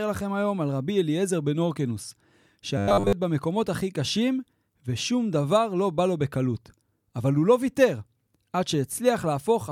לכם היום על רבי אליעזר בן אורקנוס, שהיה עובד במקומות הכי קשים, ושום דבר לא בא לו בקלות. אבל הוא לא ויתר, עד שהצליח להפוך